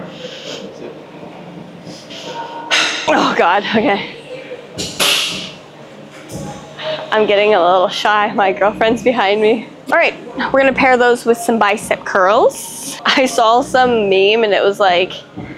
Oh God, okay. I'm getting a little shy. My girlfriend's behind me. All right, we're gonna pair those with some bicep curls. I saw some meme and it was like,